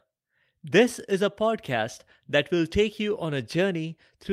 This is a podcast that will take you on a journey through